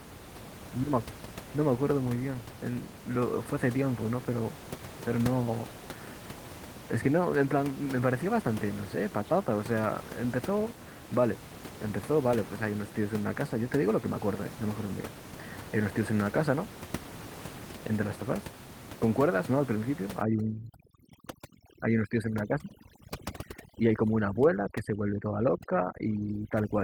No, me ac- no me acuerdo muy bien. en- lo, fue hace tiempo, ¿no? Pero, pero no. Es que no, en plan, me pareció bastante, no sé, patata. O sea, empezó, vale. Empezó, vale, pues hay unos tíos en una casa. Yo te digo lo que me acuerdo, ¿eh? No me acuerdo muy bien. Hay unos tíos en una casa, ¿no? En The Last of Us. ¿Concuerdas, no? Al principio hay un, hay unos tíos en una casa. Y hay como una abuela que se vuelve toda loca y tal cual,